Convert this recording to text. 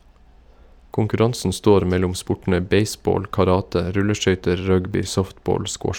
Konkurransen står mellom sportene baseball, karate, rulleskøyter, rugby, softball, squash